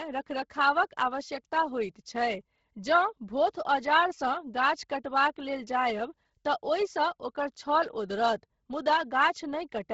रखरखावक आवश्यकता होइत छै, जँ भोथ औजारसँ गाछ कटबाक लेल जायब तँ ओहिसँ ओकर छल ओदरत, मुदा गाछ नहि कटैत।